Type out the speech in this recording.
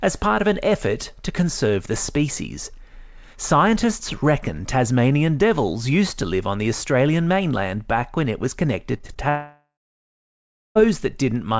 as part of an effort to conserve the species. Scientists reckon Tasmanian devils used to live on the Australian mainland back when it was connected to those that didn't